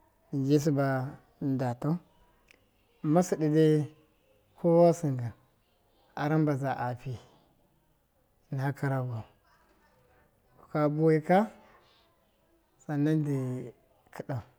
tlɨnji sɨba tlɨnda tau masiɗɨ dai kowa sɨngan a rambaza a fi ɨna karago ka bu waika, san nan dɨ kɨ ɗau